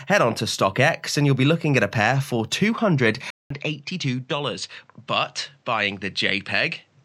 head on to StockX and you'll be looking at a pair for $282. But buying the JPEG,